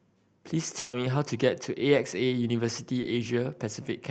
please tell me how to get to A X A University Asia Pacific